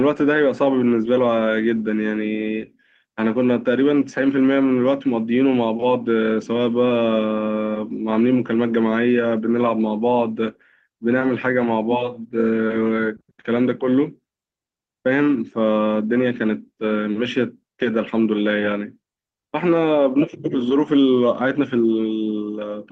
الوقت ده هيبقى صعب بالنسبه له جدا يعني احنا كنا تقريبا 90% من الوقت مقضيينه مع بعض سواء بقى عاملين مكالمات جماعيه بنلعب مع بعض بنعمل حاجه مع بعض آه، الكلام ده كله فاهم فالدنيا كانت آه، مشيت كده الحمد لله يعني فاحنا بنفكر في الظروف اللي وقعتنا في